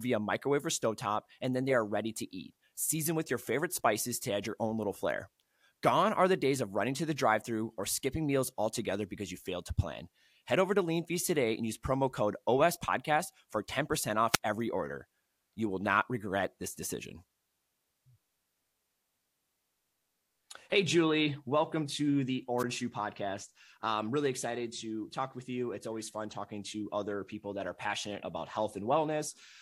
via microwave or stovetop, and then they are ready to eat. Season with your favorite spices to add your own little flair. Gone are the days of running to the drive through or skipping meals altogether because you failed to plan. Head over to Lean Feast today and use promo code OS Podcast for 10% off every order. You will not regret this decision. Hey, Julie, welcome to the Orange Shoe Podcast. I'm really excited to talk with you. It's always fun talking to other people that are passionate about health and wellness,